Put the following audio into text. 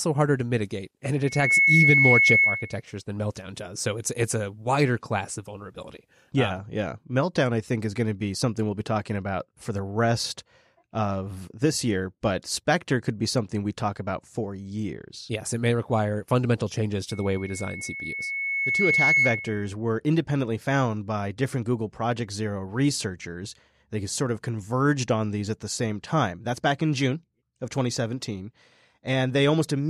harder to mitigate, and it attacks even more chip architectures than Meltdown does. So it's it's a wider class of vulnerability. Yeah, um, yeah. Meltdown, I think, is going to be something we'll be talking about for the rest of this year, but Spectre could be something we talk about for years. Yes, it may require fundamental changes to the way we design CPUs. The two attack vectors were independently found by different Google Project Zero researchers they sort of converged on these at the same time. That's back in June of 2017. And they almost